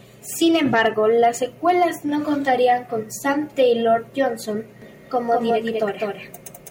Sin embargo, las secuelas no contarían con Sam Taylor-Johnson como directora.